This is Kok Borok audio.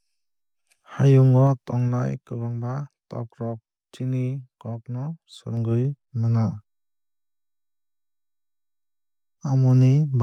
Hayung o tongnai kwbangma tok rok chini kokno swrwngwui mano. Amo